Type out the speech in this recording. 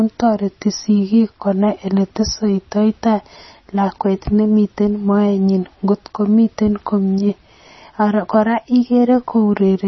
toreti sigik konay kiy neteseitotoy lakwet nemiten moet nyin ngotko miten komnyee ara koraa igere kourereni